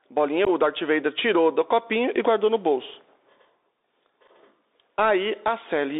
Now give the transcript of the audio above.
Bolinha o Darth Vader tirou do copinho e guardou no bolso. Aí a Sally